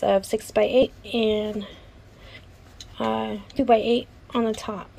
of 6 by 8 and uh, 2 by 8 on the top